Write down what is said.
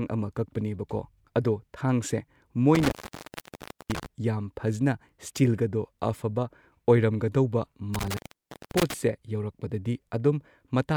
ꯑꯃ ꯀꯛꯄꯅꯦꯕꯀꯣ ꯑꯗꯣ ꯊꯥꯡꯁꯦ ꯃꯣꯏꯅ ꯌꯥꯝ ꯐꯖꯅ ꯁ꯭ꯇꯤꯜꯒꯗꯣ ꯑꯐꯕ ꯑꯣꯏꯔꯝꯒꯗꯧꯕ ꯄꯣꯠꯁꯦ ꯌꯧꯔꯛꯄꯗꯗꯤ ꯑꯗꯨꯝ ꯃꯇꯥꯡ